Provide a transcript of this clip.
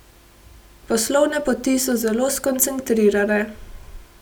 Poslovne poti so zelo skoncentrirane.